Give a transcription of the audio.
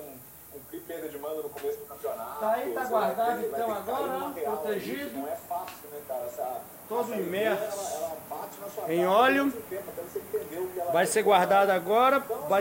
um, um perda de mando no começo do campeonato. Tá aí, tá guardado então, ter, então agora, protegido. Não é fácil, né, cara? Essa, Todo imerso. É em óleo. Tempo, vai ser guardado agora, então, vai